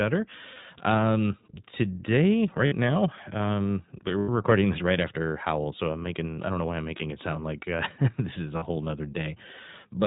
Shudder. Um, today, right now, um, we're, recording this right after Howl, so I'm making—I don't know why I'm making it sound like uh, this is whole nother day.